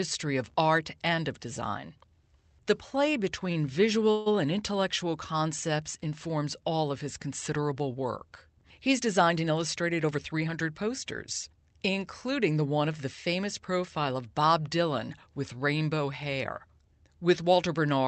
history of art and of design. The play between visual and intellectual concepts informs all of his considerable work. He's designed and illustrated over 300 posters, including the one of the famous profile of Bob Dylan with rainbow hair, with Walter Bernard,